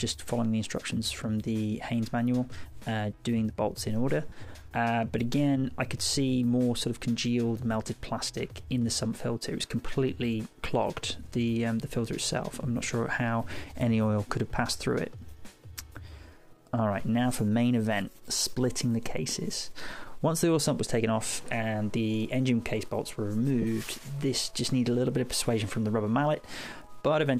just following the instructions from the Haynes manual, uh, doing the bolts in order. Uh, but again, I could see more sort of congealed, melted plastic in the sump filter. It was completely clogged, the, um, the filter itself. I'm not sure how any oil could have passed through it. All right, now for main event, splitting the cases. Once the oil sump was taken off and the engine case bolts were removed, this just needed a little bit of persuasion from the rubber mallet, but